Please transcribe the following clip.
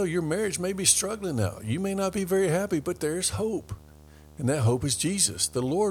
your marriage may be struggling now. You may not be very happy, but there's hope. And that hope is Jesus. The Lord